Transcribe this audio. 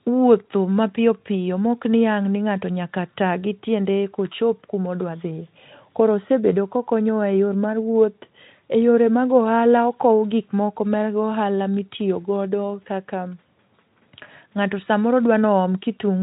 wuotho mapiyopiyo ma okni ang'ni ng'ato nyaka taa gi tiende ekochop kumodwadhie. Koro osebedo kokonyowa e yoo mar wuoth,e yore mag ohala okoo gikmoko mag ohala mitio godo kaka ng'ato samoro dwanooom kitungu